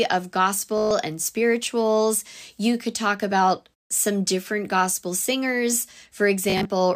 of gospel and spirituals. You could talk about some different gospel singers, for example,